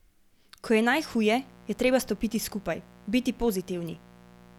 Ko je najhuje, je treba stopiti skupaj, biti pozitivni.